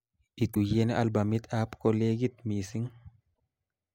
Ituyen albumit ab kolekit mising'